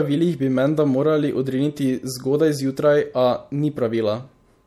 pravilih bi menda morali odriniti zgodaj zjutraj, a: 'Ni pravila!